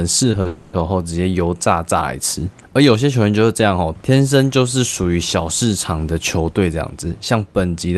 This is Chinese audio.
适合头后直接油炸炸来吃。而有些球员就是这样哦，天生就是属于小市场的球队这样子。像本集的